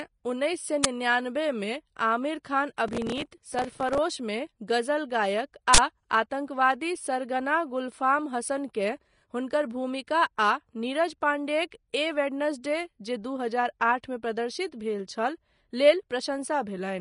उन्नैस सए निन्यानबे मे आमिर खान अभिनीत सरफरोशमे गजल गायक आ आतङ्कवादी सरगना गुलफाम हसन के हुनकर भूमिका आ नीरज पाण्डेक 'ए वेडनेस्डे' जे दू हजार आठ मे प्रदर्शित भेल छल, लेल प्रशंसा भेलनि।